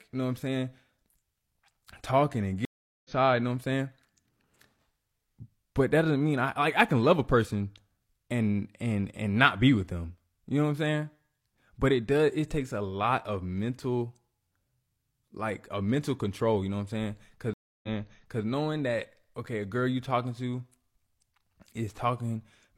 you know what I'm saying? Talking and getting side, you know what I'm saying? But that doesn't mean I like I can love a person and and and not be with them. You know what I'm saying? But it does it takes a lot of mental like a mental control, you know what I'm saying? Cuz knowing that okay, a girl you talking to is talking